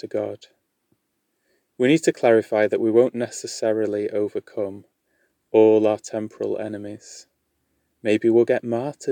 to God. We need to clarify that we won't necessarily overcome all our temporal enemies. Maybe we'll get martyred